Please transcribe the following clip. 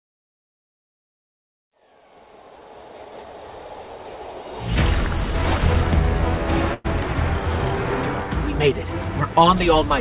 on the Almighty.